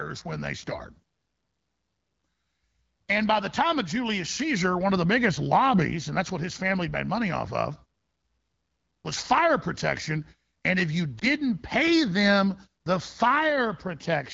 when they start. And by the time of Julius Caesar, one of the biggest lobbies, and that's what his family made money off of, was fire protection. And if you didn't pay them the fire protection,